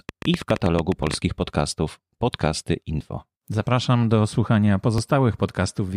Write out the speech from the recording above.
i w katalogu polskich podcastów Podcasty Info. Zapraszam do słuchania pozostałych podcastów